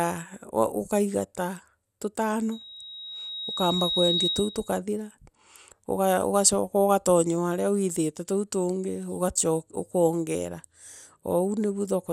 ugaiga ta tutano ukaamba kuendia tuu tukathira ugacooke ugatonya oaria guithiire tuu tungi ukaongeera. Ouu nibuo thuko